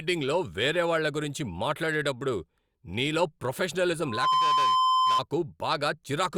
మీటింగులో వేరేవాళ్ళ గురించి మాట్లాడేటప్పుడు నీలో ప్రొఫెషనలిజం లేకపోవడం నాకు బాగా చిరాకు